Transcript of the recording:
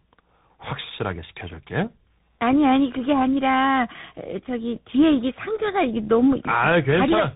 확실하게 시켜줄게. 아니 아니 그게 아니라 저기 뒤에 이게 상자가 이게 너무 아 괜찮아